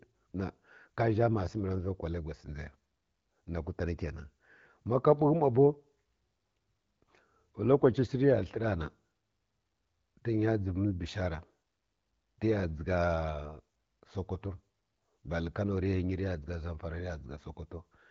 na ka zha ma səm ra dʒai kwa lagos dʒaya na kwitan kena ma ka bukə ma bow wa lokace shi ra na tə ghə nya dʒivə məl bishara tə ya dʒiga sokoto ba kwa kano rə ya nyi rə dʒa zafara rə ya dʒa sokoto